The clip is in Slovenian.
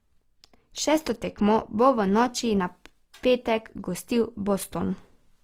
Šesto tekmo bo v noči na petek gostil Boston.